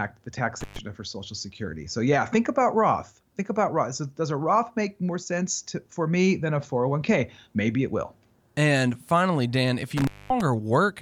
the taxation of her Social Security. So yeah, think about Roth. Think about Roth. So does a Roth make more sense to, for me than a 401k? Maybe it will. And finally, Dan, if you longer work